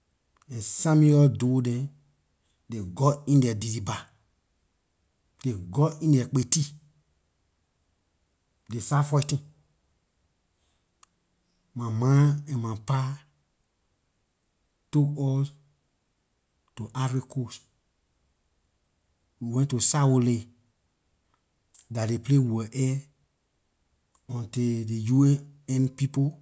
and samuel doe dem, they got in their dealibah, they got in their petit, they start fighting my ma and my pa took us to ivory coast, we went to siworley dah ley place we wor egg until the un- n people,